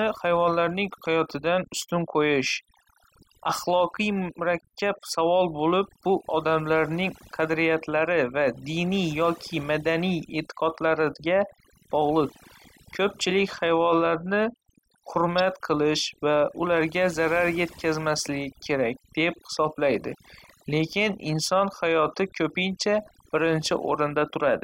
hayvonlarning hayotidan ustun qo‘yish axloqi murakkab savol bo‘lib, bu odamlarning qadriyatlari va diniy yoki madaniy e'tiqodlariga bog‘liq. Ko‘pchilik hayvonlarni hurmat qilish va ularga zarar yetkazmaslik kerak deb hisoblaydi, lekin inson hayoti ko‘pincha birinchi o‘rinda turadi.